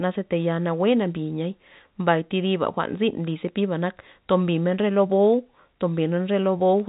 naze tayal nawue nambi niay mbay thi diba jwa'n zyn nly zepiba nak ntombimen lo re bou' ntombimen lo re